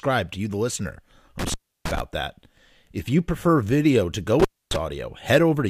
described to you, the listener. about that. If you prefer video to go audio, head over to